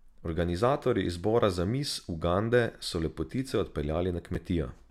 Organizatorji izbora za mis Ugande so lepotice odpeljali na kmetijo.